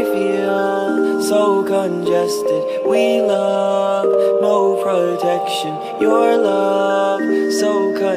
feel so congested. We love no protection. Your love so